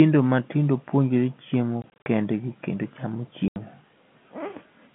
matindo puonjore chiemo kendgi kendo chamo chiemo .